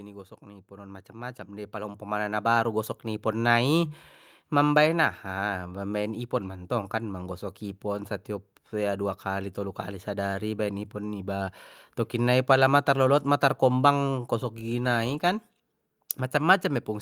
ni gosok ni ipon on macam macam dei pala umpamana na baru gosok ni ipon nai, mambaen aha mambaen ipon mantong manggosok ipon satiop dua kali tolu kali sadari baen ipon niba tokinnai pala ma tar lolot ma tarkombang gosok gigi nai kan, macam macam mei